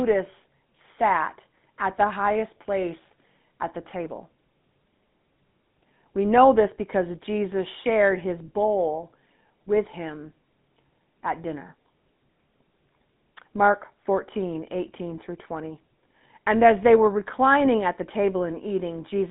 Judas sat at the highest place at the table. We know this because Jesus shared his bowl with him at dinner. Mark 14, 18 through 20. And as they were reclining at the table and eating, Jesus